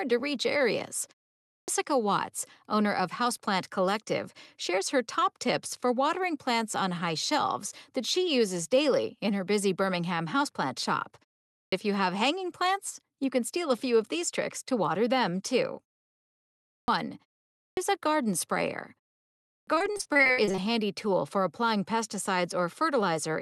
to reach areas. Jessica Watts, owner of Houseplant Collective, shares her top tips for watering plants on high shelves that she uses daily in her busy Birmingham houseplant shop. if you have hanging plants, you can steal a few of these tricks to water them too. 1. Use a garden sprayer. garden sprayer is a handy tool for applying pesticides or fertilizer